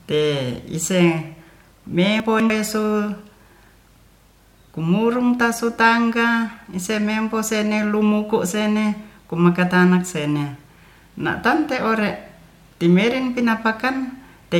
te ingse mempoeso kumurungtasu tangga esememposenelumuku sene kumakatana'sene na'tante ore timeireng pinapakan